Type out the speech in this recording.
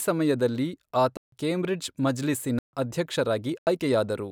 ಸಮಯದಲ್ಲಿ, ಆತ ಕೇಂಬ್ರಿಡ್ಜ್ ಮಜ್ಲಿಸ್ಸಿನ ಅಧ್ಯಕ್ಷರಾಗಿ ಆಯ್ಕೆಯಾದರು.